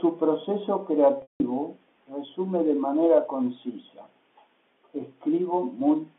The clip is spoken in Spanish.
su proceso creativo, resume de manera concisa: “escribo muy